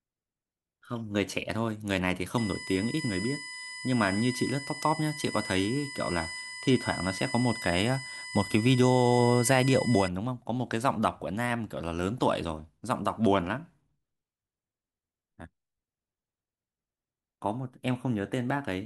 không người trẻ thôi người này thì không nổi tiếng ít người biết nhưng mà như chị lướt top top nhá chị có thấy kiểu là thi thoảng nó sẽ có một cái ờ, một cái video giai điệu buồn đúng không có một cái giọng đọc của nam kiểu là lớn tuổi rồi giọng đọc buồn lắm À, có một em không nhớ tên bác ấy